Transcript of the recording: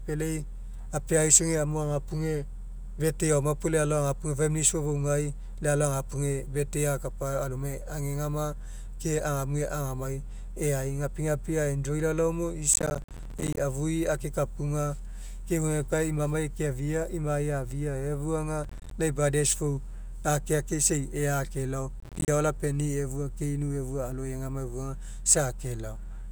apealai apeaiso gamo agapuge birthday aoma puo lai alao agapuge families fofougai lai alao agapuge birthday akapa alomai agegama ke agamue agamai e'ai gapigapi a'enjoy laolao mo isa e'i afui akekapuga keuegekae imamai keafia imai afia efua aga lai brothers fou akeake isa e'u ea akelao pia ao lapenii efua keinu efua aloi agegama efua isa akelao.